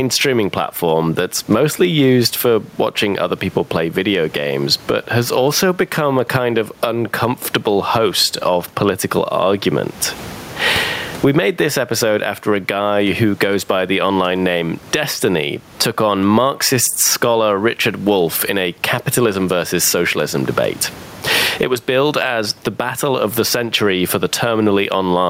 streaming platform that's mostly used for watching other people play video games, but has also become a kind of uncomfortable host of political argument. We made this episode after a guy who goes by the online name Destiny took on Marxist scholar Richard Wolff in a capitalism versus socialism debate. It was billed as the battle of the century for the terminally online.